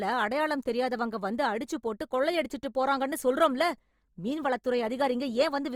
அடையாளம் தெரியாதவங்க வந்து அடிச்சுப்போட்டு கொள்ளையடிச்சுட்டு போறாங்கன்னு சொல்றோம்ல... மீன்வளத் துறை அதிகாரிங்க ஏன் வந்து